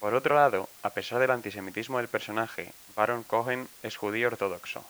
Por otro lado, a pesar del antisemitismo del personaje, Baron Cohen es judío ortodoxo.